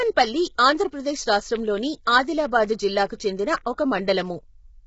వేమన్పల్లి ఆంధ్ర ప్రదేశ్ రాష్ట్రంలోని అదిలాబాదు జిల్లాకు చెందిన ఒక మండలము.